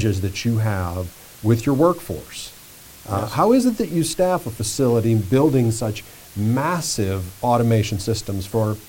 that you have with your workforce. Uh, yes. How is it that you staff a facility building such massive automation systems for